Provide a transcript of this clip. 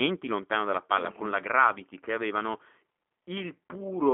lontano dalla palla, mm-hmm. con mhm. la gravity che avevano, il puro